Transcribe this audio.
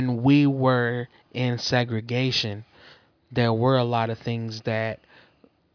we were in segregation, there were a lot of things that